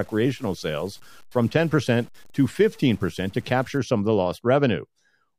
recreational sales from 10% to 15% to capture some of the lost revenue.